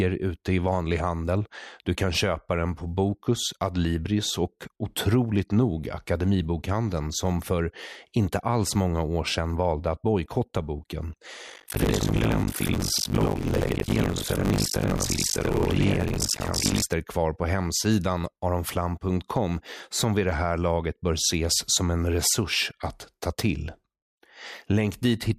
ute i vanlig handel. Du kan köpa den på Bokus, Adlibris och otroligt nog Akademibokhandeln som för inte alls många år sedan valde att bojkotta boken. För dig som glömt finns blogginlägget Genusfeminister, nazister och regeringskanslister kvar på hemsidan aronflam.com som vid det här laget bör ses som en resurs att ta till. Länk dit hittar